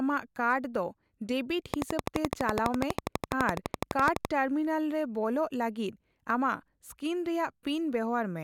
ᱟᱢᱟᱜ ᱠᱟᱨᱰ ᱫᱚ ᱰᱮᱵᱤᱴ ᱦᱤᱥᱟᱹᱵᱛᱮ ᱪᱟᱞᱟᱣ ᱢᱮ ᱟᱨ ᱠᱟᱨᱰ ᱴᱟᱨᱢᱤᱱᱟᱞ ᱨᱮ ᱵᱚᱞᱚᱜ ᱞᱟᱹᱜᱤᱫ ᱟᱢᱟᱜ ᱤᱥᱠᱤᱱ ᱨᱮᱭᱟᱜ ᱯᱤᱱ ᱵᱮᱣᱦᱟᱨ ᱢᱮ